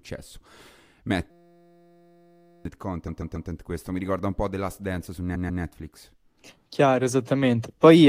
successo. Matt, branded content questo, mi ricorda un po' The Last Dance su Netflix. Chiaro, esattamente. Poi